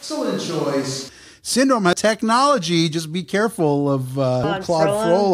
excellent choice. Syndrome has technology. Just be careful of, uh, Claude, Claude Frollo.